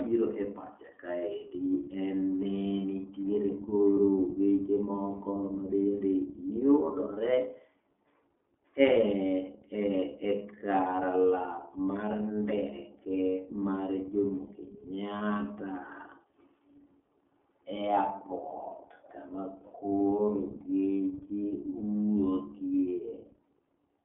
e pacha kaendi en ni nitiere koro geche moko mabende yudore e kar lak mar ndeke mar Jomo Kenyatta Airport kama koro geche wuokie